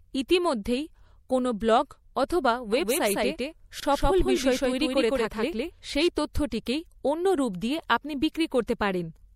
ইতিমধ্যেই কোনও ব্লগ অথবা ওয়েবসাইটে সফল বিষয় তৈরি করে থাকলে, সেই তথ্যটিকেই অন্য রূপ দিয়ে আপনি বিক্রি করতে পারেন।